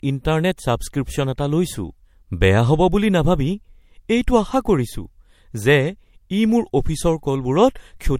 internet subscription এটা লৈছো, বেয়া হ'ব বুলি নাভাবি এইটো আশা কৰিছো যে ই মোৰ অফিচৰ কলবোৰত